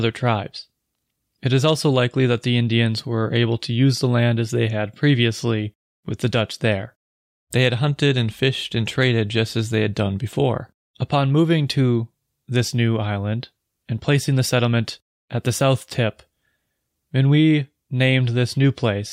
other tribes. It is also likely that the Indians were able to use the land as they had previously with the Dutch there. They had hunted and fished and traded just as they had done before. Upon moving to this new island and placing the settlement at the south tip, Minuit named this new place